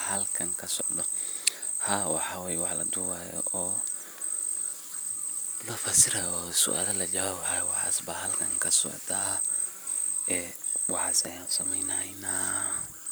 halkan kasocdo, haa waxa wey wax la duubayo oo lafasiray oo suaalo la jawaab haayo waxas baa halkan kasocda ee waxas ayaan sameyneynaa.